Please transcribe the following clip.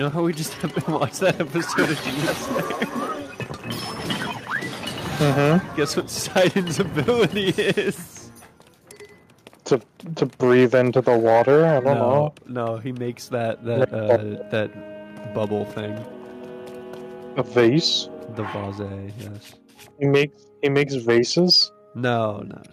know how we just have to watch that episode of Genius Mm-hmm. Guess what Sidon's ability is? To to breathe into the water? I don't no, know. No, he makes that that uh, that bubble thing. A vase? The vase, yes. He makes he makes vases? No, no,